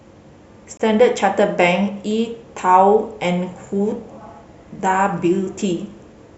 Standard Chartered Bank E Twow and Huda Beauty